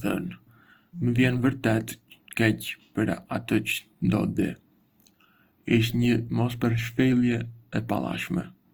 thënë: Më vjen vërtet keq për atë çë ndodhi. Ishte një mospërfillje e pafalshme.